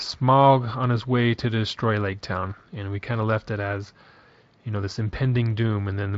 Smaug on his way to destroy Lake Town, and we kind of left it as you know this impending doom, and then the